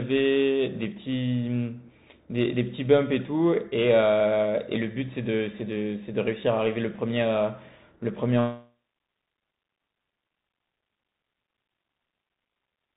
surélevés, des petits des, des petits bumps et tout. Et, euh, et le but, c'est de, c'est de, c'est de réussir à arriver le premier. euh, le premier.